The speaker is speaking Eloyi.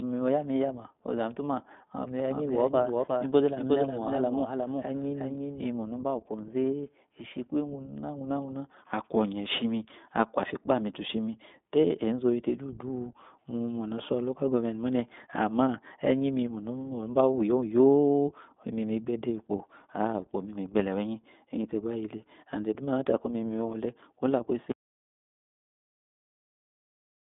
imi ma oyamima iyama ozami te uma imi enyi iwɔɔ pa ama de lami lo eømi owala mo, enyimi iyi monoba uwu kwoze, mukuye ngunaguna aku onye shimi aku afyi ikpa midu shimi, de ezu oyi te dudu mo nasarawa local govermeny mone ama enyimi aku monaba awu iyoyo imi migbede iyukpo agba ukpo mi gbele enyi and then eduma iyi bɔkɔ miyi miwomo le kwo laku eso